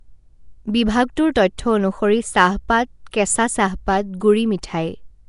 বিভাগটোৰ তথ্য অনুসৰি চাহপাত কেঁচা চাহপাত গুড়ি মিঠাই